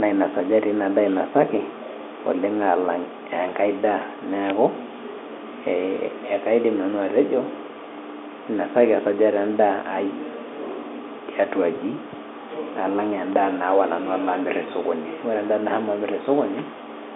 naa inasajati ina daa inasaki oleng' aalang enkae daa, neeku ekaidim nanu atejo, inosaki esajata endaa ai tiatua aji alang endaa naawa nanu alo amirr tosokoni. Wore endaa nashomo amir tosokoni,